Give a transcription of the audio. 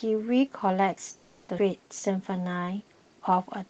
recollects the street symphony of a